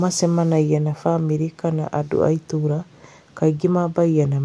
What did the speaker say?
macamania na bamĩrĩ kana andũ a itũũra, kaingĩ maambagia na